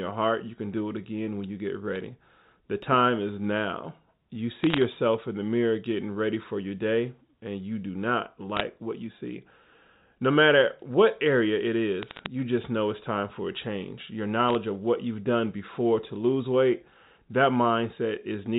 your heart you can do it again when you get ready. The time is now. You see yourself in the mirror getting ready for your day, and you do not like what you see. No matter what area it is, you just know it's time for a change. Your knowledge of what you've done before to lose weight, that mindset is